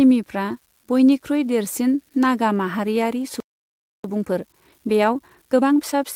सिमिफ्रा बयनिख्रुइ देरसिन नागा माहारियारि सुबुंफोर, बेयाव गोबां फिसा फिसा